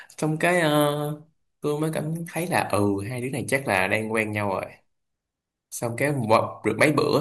xong cái ờ, tôi mới cảm thấy là ừ hai đứa này chắc là đang quen nhau rồi xong cái một, được mấy bữa